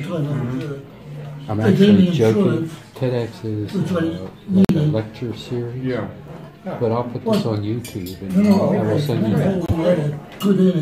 was mm-hmm. I'm actually joking. TEDx is uh, like a lecture series. Yeah. But I'll put this on YouTube No, and I will send you that. good innings.